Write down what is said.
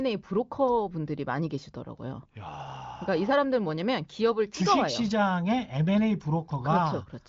브로커 분들이 많이 계시더라고요. 야. 그러니까 이 사람들 뭐냐면 기업을 주식 시장에 M&A 브로커가 그렇죠, 그렇죠.